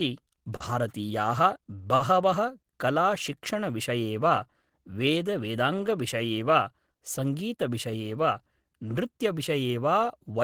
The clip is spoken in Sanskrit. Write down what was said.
भारतीयाः बहवः कलाशिक्षणविषये वा वेदवेदाङ्गविषये वा संगीतविषये वा नृत्यविषये वा